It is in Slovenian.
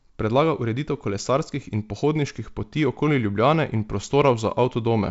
Predlaga ureditev kolesarskih in pohodniških poti okoli Ljubljane in prostorov za avtodome.